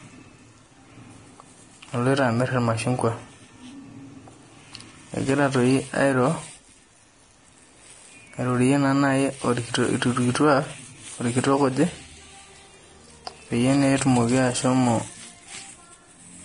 naloito amir irmashungwa. Kegira toi airo, airorie naa nai irkitiak orkitok oje, peyie naa etumoki ashomo